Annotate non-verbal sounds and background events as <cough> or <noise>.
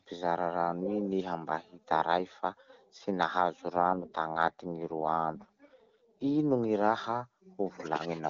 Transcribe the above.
mpizara rano igny iha mba hitaray <noise> fa tsy nahazo rano tagnaty gny roa andro. <noise> Ino gny raha ho volagninao?